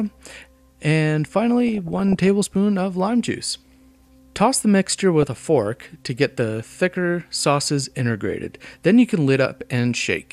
and finally one tablespoon of lime juice. Toss the mixture with a fork to get the thicker sauces integrated. Then you can lid up and shake.